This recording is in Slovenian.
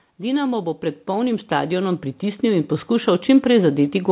Dinamo bo pred polnim stadionom pritisnil in poskušal čim prej zadeti gol.